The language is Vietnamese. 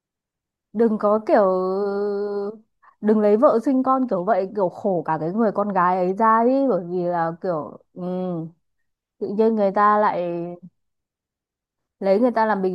đừng có kiểu đừng lấy vợ sinh con kiểu vậy kiểu khổ cả cái người con gái ấy ra đi bởi vì là kiểu ừ, tự nhiên người ta lại lấy người ta làm bình